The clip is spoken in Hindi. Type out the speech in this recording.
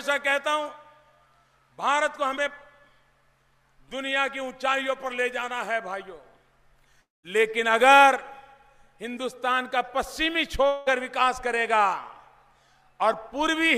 कहता हूं भारत को हमें दुनिया की ऊंचाइयों पर ले जाना है भाइयों लेकिन अगर हिंदुस्तान का पश्चिमी छोर अगर विकास करेगा और पूर्वी